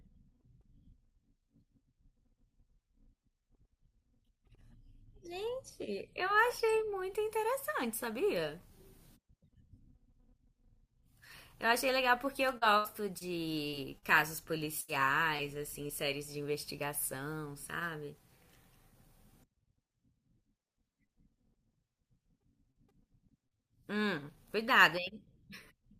Gente, eu achei muito interessante, sabia? Eu achei legal porque eu gosto de casos policiais, assim, séries de investigação, sabe? Hum, cuidado, hein?